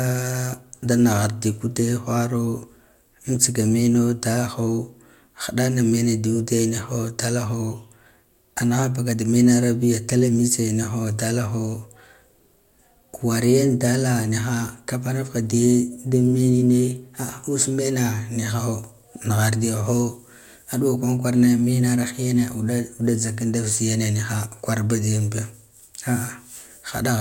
naghirdi ka ude whara anmitsaga meno dalho hidana mena da ude niho dalhjo anagha baka da menarbiga tila mitse niho dalho kuwar yan dala niho kapa nuf ha diye dan menme usmena niha nighar diho aduwa kwaran kwarane menar hayane uda, uda jhakin daf dine niha kwar ba di yenbi hada